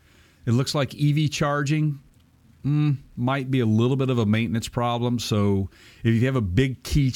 It looks like EV charging mm, might be a little bit of a maintenance problem. So if you have a big